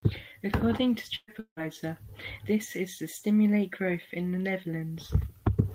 According to TripAdvisor, this is to stimulate growth in The Netherlands.